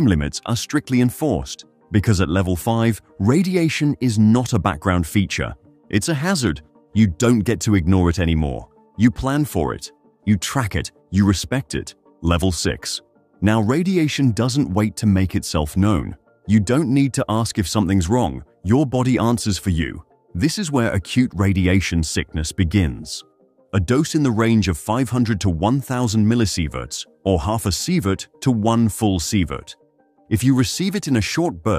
limits are strictly enforced. Because at level 5, radiation is not a background feature. It's a hazard. You don't get to ignore it anymore. You plan for it. You track it. You respect it. Level 6. Now radiation doesn't wait to make itself known. You don't need to ask if something's wrong. Your body answers for you. This is where acute radiation sickness begins a dose in the range of 500 to 1000 millisieverts or half a sievert to one full sievert. If you receive it in a short